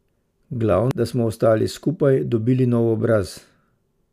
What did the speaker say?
Glavno da smo ostali skupaj, dobili nov obraz.